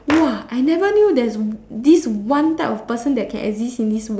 [wah] I never knew there's this one type of this person that can exist in this